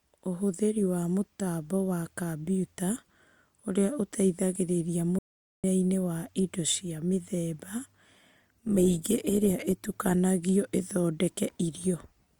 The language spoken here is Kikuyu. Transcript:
Uhũthĩri wa mũtambo wa kambiuta ũrĩa ũteithagĩrĩria mũthimĩre-inĩ wa indo cia mĩthemba mĩingĩ iria itukanagio ithondeke irio.